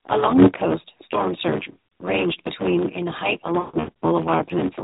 Along the coast, storm surge ranged between in height along the Bolivar Peninsula.